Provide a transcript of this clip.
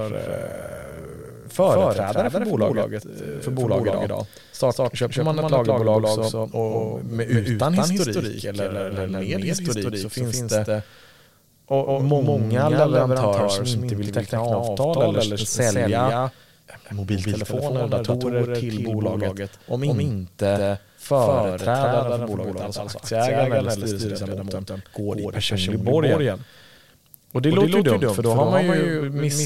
eh, företrädare för, bolaget, för bolag idag. Start, köper man ett lagerbolag så, och med, utan historik eller, eller med historik så finns det och många leverantörer som inte vill teckna avtal eller sälja mobiltelefoner, datorer till bolaget om inte företrädaren för bolaget, alltså aktieägaren eller styrelseledamoten, går i personlig borgen. Och det låter ju dumt för då har man ju